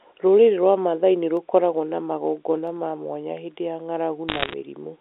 Rũrĩrĩ rwa Mathaai nĩ rũkoragwo na magongona ma mwanya hĩndĩ ya ng'aragu na mĩrimũ.